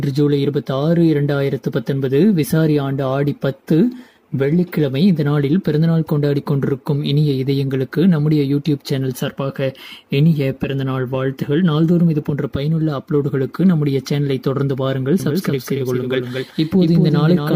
இன்று ஜூலை இருபத்தி ஆறு இரண்டாயிரத்து பத்தொன்பது விசாரி ஆண்டு ஆடி பத்து வெள்ளிக்கிழமை இந்த நாளில் பிறந்தநாள் கொண்டாடி கொண்டிருக்கும் இனிய இதயங்களுக்கு நம்முடைய யூடியூப் சேனல் சார்பாக இனிய பிறந்தநாள் வாழ்த்துகள் நாள்தோறும் இது போன்ற பயனுள்ள அப்லோடுகளுக்கு நம்முடைய சேனலை தொடர்ந்து பாருங்கள் சப்ஸ்கிரைப் செய்து கொள்ளுங்கள் இப்போது இந்த நாளிற்கான